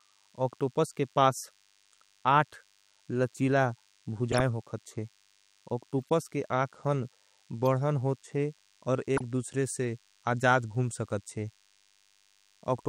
अक्टोपस। के पास आठ लचीला भुजाय होगच्छे अक्टोपस के। आखन बढ़हन होगच्छे और एक दूसरे से आजाज घूम। सकच्छे